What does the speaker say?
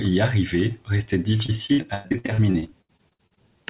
y arriver restait difficile à déterminer.